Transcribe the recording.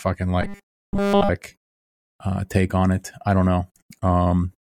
fucking like melodic uh, take on it. I don't know. Um,